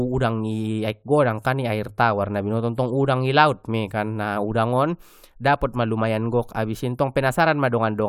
udang i aek godangkan i air tawar na binoto ntong udang i laut mei kan na udang on dapot ma lumayan gok abis i ntong penasaran ma dongan